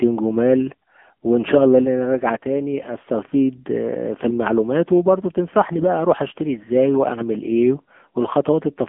جمال وإن شاء الله إن أنا راجعة تاني أستفيد آه، في المعلومات وبرضه تنصحني بقى أروح أشتري إزاي وأعمل إيه والخطوات